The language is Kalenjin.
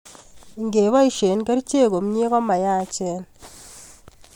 Ingebosien kerichek komie komayachen.